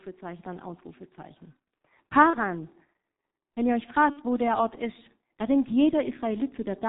Ausrufezeichen an Ausrufezeichen. Paran, wenn ihr euch fragt, wo der Ort ist, da denkt jeder Israelit zu der